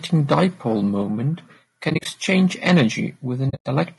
dipole moment can exchange energy with an